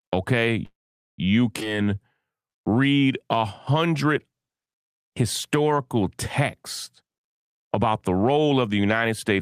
okay? You can read a hundred historical texts about the role of the United States